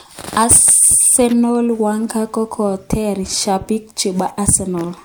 Arsene Wenger kokotoror shabik chebo Arsenal.